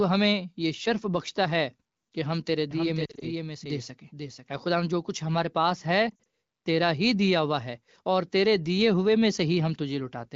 تو ہمیں یہ شرف بخشتا ہے کہ ہم تیرے دیے میں سے دے سکیں اے خدا جو کچھ ہمارے پاس ہے تیرا ہی دیا ہوا ہے اور تیرے دیے ہوئے میں سے ہی ہم تجھے لٹاتے